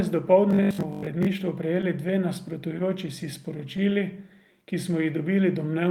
dopoldne smo v uredništvo prejeli dve nasprotujoči si sporočili, ki smo jih dobili domnevno